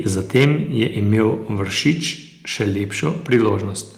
zatem je imel Vršič še lepšo priložnost.